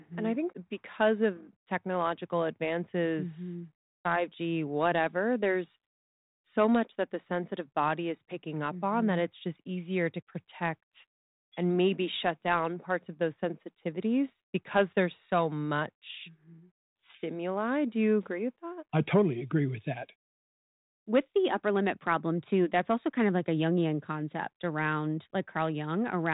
And I think because of technological advances, mm-hmm. 5G, whatever, there's so much that the sensitive body is picking up on that mm-hmm. it's just easier to protect and maybe shut down parts of those sensitivities because there's so much mm-hmm. stimuli. Do you agree with that? I totally agree with that with the upper limit problem too, that's also kind of like a Jungian concept around, like Carl Jung, around